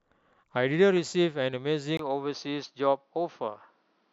I didn't receive an amazing overseas job offer